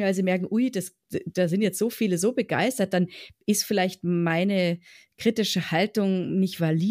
mehr, weil sie merken, ui, das, da sind jetzt so viele so begeistert, dann ist vielleicht meine kritische Haltung nicht valide